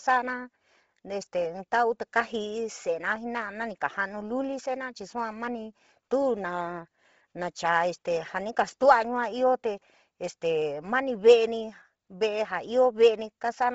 sa’aba este ínn tau kajii se’ena chii sua mani tuu na na chaa este jaa ni kastua’a yua ioo te este mani ve’e ni ve’e jaa ioo ve’e, ni kasana